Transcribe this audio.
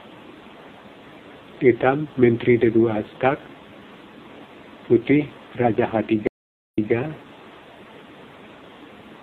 hitam Menteri D2 Astak, putih Raja H3,